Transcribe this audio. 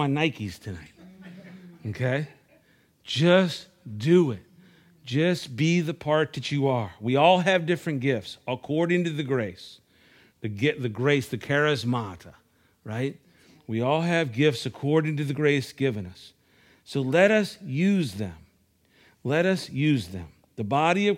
my Nikes tonight. Okay? Just do it. Just be the part that you are. We all have different gifts according to the grace. The get the grace, the charismata, right? We all have gifts according to the grace given us. So let us use them. Let us use them. The body of